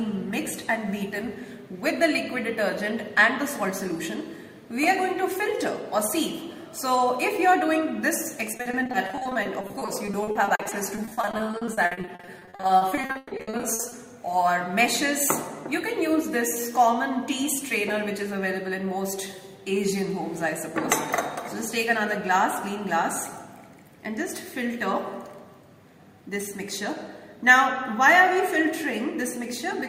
mixed and beaten with the liquid detergent and the salt solution, we are going to filter or sieve. So if you're doing this experiment at home and of course you don't have access to funnels and uh, filter papers or meshes, you can use this common tea strainer which is available in most Asian homes I suppose. So just take another glass, clean glass and just filter this mixture. Now, why are we filtering this mixture?